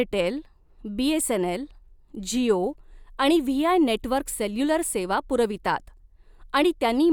Airtel, BSNL, Jio आणि VI network cellular सेवा पुरवितात आणि त्यांनी